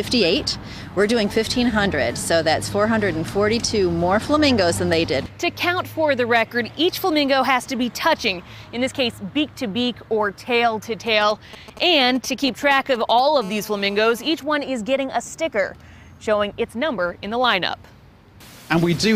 We're doing 1,500, so that's 442 more flamingos than they did. To count for the record, each flamingo has to be touching, in this case, beak to beak or tail to tail. And to keep track of all of these flamingos, each one is getting a sticker showing its number in the lineup. And we do